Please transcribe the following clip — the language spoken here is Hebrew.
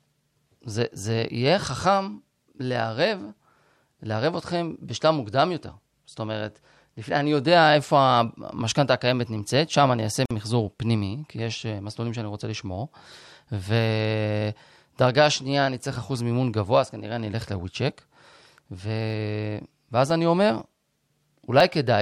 זה, זה יהיה חכם לערב, לערב אתכם בשלב מוקדם יותר. זאת אומרת, לפני, אני יודע איפה המשכנתה הקיימת נמצאת, שם אני אעשה מחזור פנימי, כי יש אה, מסלולים שאני רוצה לשמור, ודרגה שנייה אני צריך אחוז מימון גבוה, אז כנראה אני אלך לוויצ'ק, ו... ואז אני אומר, אולי כדאי